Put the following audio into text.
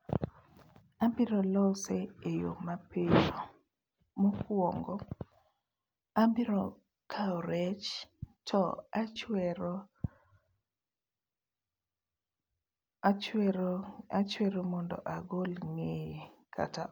abiro lose e yoo mapiyo. Mokwongo, abiro kawo rech to achwero, achwero achwero mondo agol ng'eye kata